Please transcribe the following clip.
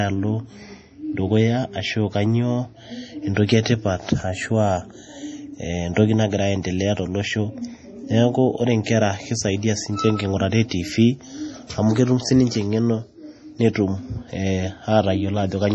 alo dukuya ashu kanyio entoki etipat ashua entoki nagira aendelea tolosho neeku ore inkera kisaidia siinche enking'urata etv amu ketum sininche eng'eno netum eh atayiolo ajo kanyio